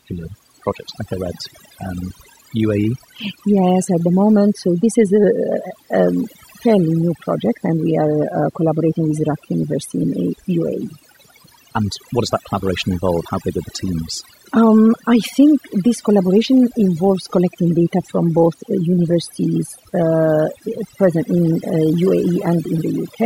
particular project? I think I read um, UAE. Yes, at the moment. So this is a, a um, fairly new project, and we are uh, collaborating with Iraq University in uh, a- UAE. And what does that collaboration involve? How big are the teams? Um, I think this collaboration involves collecting data from both uh, universities uh, present in uh, UAE and in the UK.